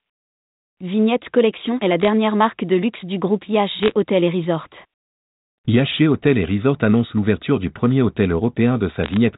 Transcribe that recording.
Vignette Collection est la dernière marque de luxe du groupe IHG Hôtel et Resort. IHG Hôtel et Resort annonce l'ouverture du premier hôtel européen de sa Vignette